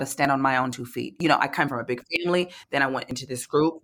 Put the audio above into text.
to stand on my own two feet. You know, I come from a big family. Then I went into this group